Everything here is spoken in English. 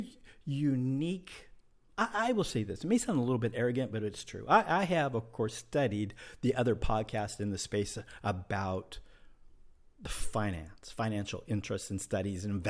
unique. I, I will say this. It may sound a little bit arrogant, but it's true. I, I have, of course, studied the other podcast in the space about the finance, financial interests and studies and